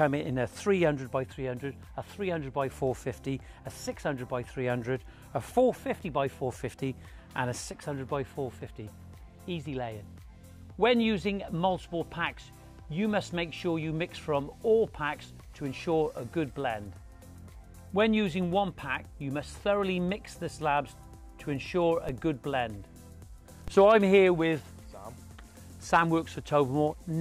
in a 300 by 300, a 300 by 450, a 600 by 300, a 450 by 450 and a 600 by 450. Easy laying. When using multiple packs, you must make sure you mix from all packs to ensure a good blend. When using one pack, you must thoroughly mix the slabs to ensure a good blend. So I'm here with Sam. Sam works for Tobermore,